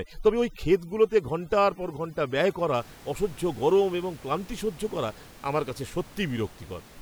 তবে ওই ক্ষেতগুলোতে ঘন্টার পর ঘন্টা ব্যয় করা, অসহ্য গরম এবং ক্লান্তি সহ্য করা, আমার কাছে সত্যিই বিরক্তিকর।